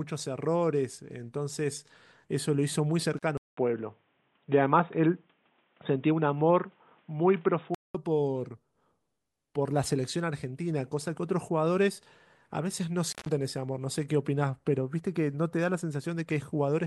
muchos errores, entonces eso lo hizo muy cercano al pueblo. Y además él sentía un amor muy profundo por por la selección argentina, cosa que otros jugadores a veces no sienten ese amor. No sé qué opinás, pero viste que no te da la sensación de que hay jugadores